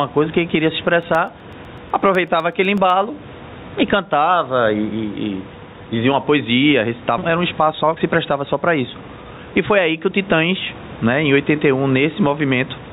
coisa, quem queria se expressar, aproveitava aquele embalo e cantava, e, e, e dizia uma poesia, recitava um, era um espaço só que se prestava só para isso. E foi aí que o Titãs, né, em 81, nesse movimento,